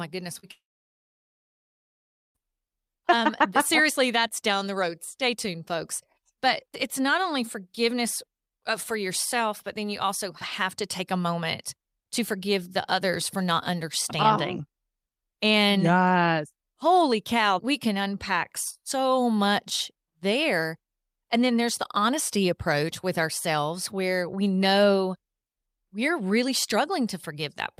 goodness, we can um, seriously, that's down the road. Stay tuned, folks. But it's not only forgiveness uh, for yourself, but then you also have to take a moment to forgive the others for not understanding. Oh. And yes. holy cow, we can unpack so much there. And then there's the honesty approach with ourselves where we know we're really struggling to forgive that